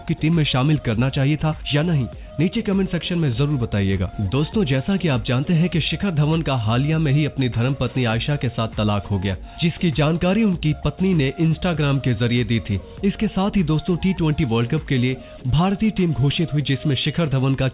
की टीम में शामिल करना चाहिए था या नहीं नीचे कमेंट सेक्शन में जरूर बताइएगा दोस्तों जैसा कि आप जानते हैं कि शिखर धवन का हालिया में ही अपनी धर्म पत्नी आयशा के साथ तलाक हो गया जिसकी जानकारी उनकी पत्नी ने इंस्टाग्राम के जरिए दी थी इसके साथ ही दोस्तों टी ट्वेंटी वर्ल्ड कप के लिए भारतीय टीम घोषित हुई जिसमें शिखर धवन का